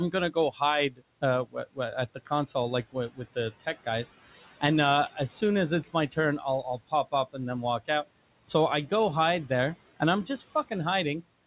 gonna go hide uh, w- w- at the console, like w- with the tech guys, and uh, as soon as it's my turn, I'll I'll pop up and then walk out. So I go hide there, and I'm just fucking hiding.